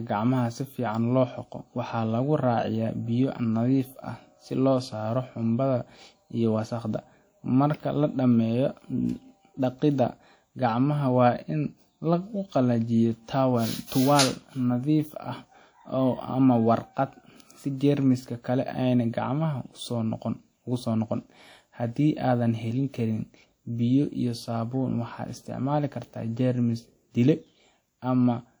gacmaha si fiican loo xoqo, waxaa lagu raaciyaa biyo nadiif ah si loo saaro xumbada iyo wasakhda. Marka la dhammeeyo dhaqidda, gacmaha waa in lagu qallajiyaa tuwaal nadiif ah ama warqad si jeermis kale aanay gacmaha ugu soo noqon. Haddii aadan heli karin biyo iyo saabuun, waxaad isticmaali kartaa jeermis dile.